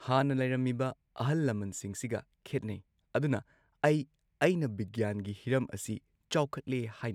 ꯍꯥꯟꯅ ꯂꯩꯔꯝꯃꯤꯕ ꯑꯍꯜ ꯂꯃꯟꯁꯤꯡꯁꯤꯒ ꯈꯦꯠꯅꯩ ꯑꯗꯨꯅ ꯑꯩ ꯑꯩꯅ ꯕꯤꯒ꯭ꯌꯥꯟꯒꯤ ꯍꯤꯔꯝ ꯑꯁꯤ ꯆꯥꯎꯈꯠꯂꯦ ꯍꯥꯏꯅ